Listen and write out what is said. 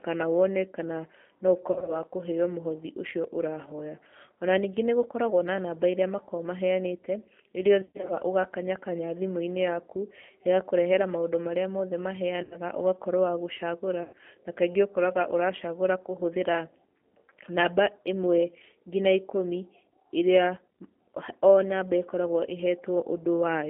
kana wone noũkorwe wakũheo mũhothi ũcio ũrahoya, ona ningĩ nĩgũkoragwa na namba ĩrĩa makoragwa maheanĩte rĩrĩa ũthiaga ũgakanyakanya thimũinĩ yaku ĩgakũrehera maũndũ marĩa mothe maheanaga ũgakorwo wagũcagura nakaingĩ ũkoraga ũracagũra kũhũthĩra namba ĩmwe nginya ikũmi iria onamba ĩkoragwa ĩhetwo ũndũ wayo.